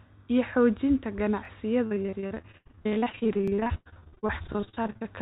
iyo xoojinta ganacsiyada yaryar ee la xidhiidha wax soo saarka